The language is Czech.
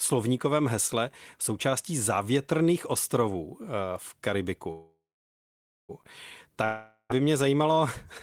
slovníkovém hesle, součástí závětrných ostrovů eh, v Karibiku. Tak by mě zajímalo,